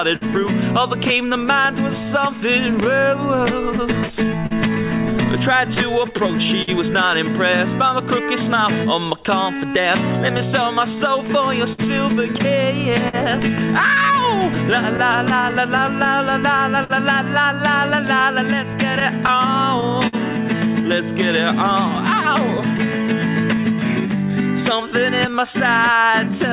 it through. Overcame the mind with something rose. I tried to approach, she was not impressed by my crooked smile on my confidence. Let me sell my soul for your silver kiss. Ow! La la la la la la la la la la la la la la la la. Let's get it on. Let's get it on. Ow! Something in my side tells